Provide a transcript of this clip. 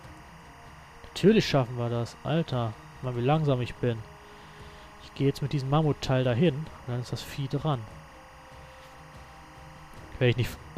Natürlich schaffen wir das. Alter, mal wie langsam ich bin. Ich gehe jetzt mit diesem Mammutteil dahin und dann ist das Vieh dran. Wenn ich nicht...